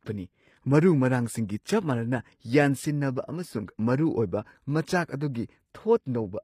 ꯑꯉꯛꯄꯅꯤ; ꯃꯔꯨ-ꯃꯔꯥꯡꯁꯤꯡꯒꯤ ꯆꯞ ꯃꯥꯟꯅꯅ ꯌꯥꯟꯁꯤꯟꯅꯕ ꯑꯃꯁꯨꯡ ꯃꯔꯨꯑꯣꯏꯕ ꯃꯆꯥꯛ ꯑꯗꯨꯒꯤ ꯊꯣꯠ ꯅꯧꯕ